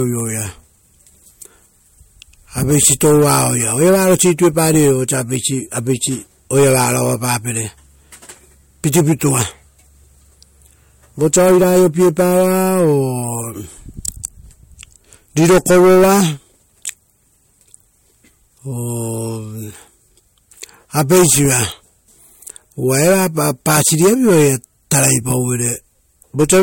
oia riakova, apeisi toura o-ia, oira varo situeparivere. Ora vosa, oira aiopiepava, ora riro kovova o-apeisiva. Uva eva pitupituavi oi tarai pau vere.